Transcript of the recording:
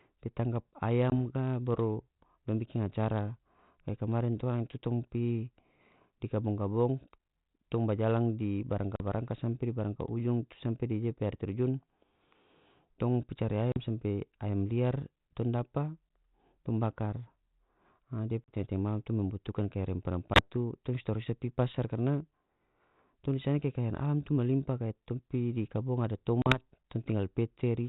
Dia tangkap ayam ka baru dong bikin acara kaya kemarin torang itu tong pi di kabong-kabong tong bajalang di barangka-barangka sampe di barangka ujung tu sampe di dia pe aer terjun tong pi cari ayam sampe ayam liar tong dapa tong bakar a depe tenga-tenga malam tong membutukan kaya rempa-rempa tu tong so tra usa pi pasar karna tong di sana kaya kekayaan alam tu melimpah kaya tong pi di kabong ada tomat tong tinggal pete